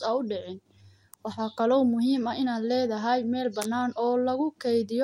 aah u daacin. Waxa kalo muhiim ah in ledahay meel banan oo laku keydiyo